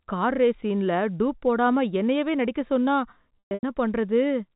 Car race சீன்ல dupe போடாம என்னையவே நடிக்க சொன்னா என்ன பண்றது?